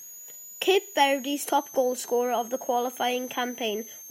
Cape Verde's top goalscorer of the qualifying campaign